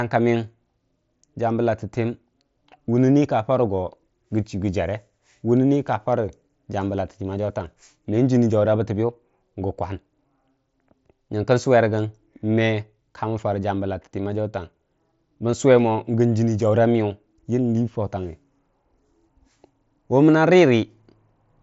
ka məyən wunini kafarə go gə chigə jare meng jini jaura bətəbəyu g kwan nyənkə suwerəgən ka wan farə jambə lattətəyən a jautang bən suwe mo gən jini məyu yən lii fautangə ko mənən